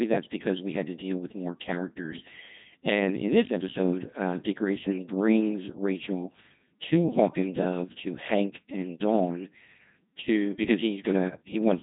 that's because we had to deal with more characters. And in this episode, uh, Dick Grayson brings Rachel to Hawk and Dove, to Hank and Dawn, to because he's gonna he wants